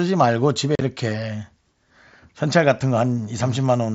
말고 집에 이렇게 현찰 같은 거 한 2, 30만 원